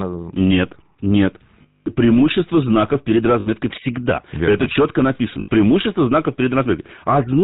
Нет, нет преимущество знаков перед разметкой всегда. Верно. Это четко написано. Преимущество знаков перед разметкой. А